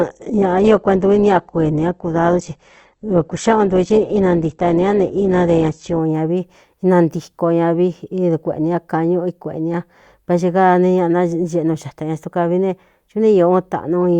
ñaꞌa ío kueꞌntuini a kuinī ñá kudadú ce dɨkūxáa u ntui hí i nantita inī ñá ne ína de ña c un ñā vi inantiko ña vi í dɨ kueꞌ nī ñá kāñu u i kueꞌnī ña va xi káa ne ñaꞌa náxeꞌnu xata ña stukavií ne cu ne īó uun taꞌnu